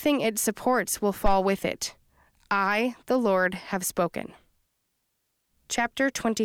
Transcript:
it supports will fall with it. I, the Lord, have spoken. Chapter 23